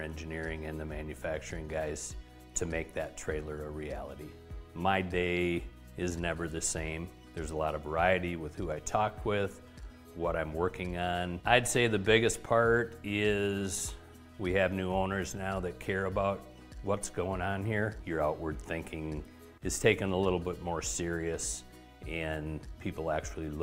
engineering and the manufacturing guys to make that trailer a reality. My day is never the same. There's a lot of variety with who I talk with, what I'm working on. I'd say the biggest part is we have new owners now that care about what's going on here. Your outward thinking is taken a little bit more serious and people actually